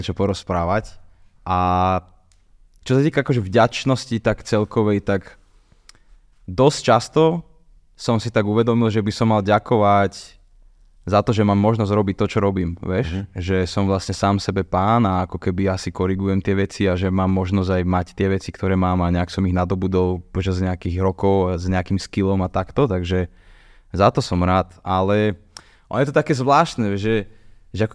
niečo porozprávať. A čo sa týka akože vďačnosti tak celkovej, tak dosť často som si tak uvedomil, že by som mal ďakovať za to, že mám možnosť robiť to, čo robím, vieš? Mm-hmm. Že som vlastne sám sebe pán a ako keby asi korigujem tie veci a že mám možnosť aj mať tie veci, ktoré mám a nejak som ich nadobudol počas nejakých rokov s nejakým skillom a takto, takže za to som rád, ale ono je to také zvláštne, že, že ako